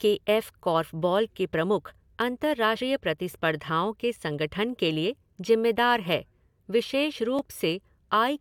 के F korfball के प्रमुख अंतरराष्ट्रीय प्रतिस्पर्धाओं के संगठन के लिए जिम्मेदार है, विशेष रूप से आई